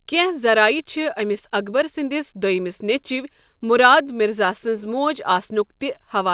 کٮ۪نٛہہ ذَرایع چھِ أمِس اکبر سٕنٛدِس دوٚیمس نیٚچِوۍ مُراد مِرزا سٕنٛز موج آسنُک تہِ حَوالہِ